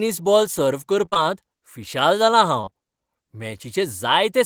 Tennis ball सर्व करपांत फिशाल जालां हांव. मॅचीचे जायते